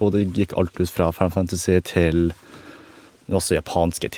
Og det gikk alt ut fra Final Fantasy til masse japanske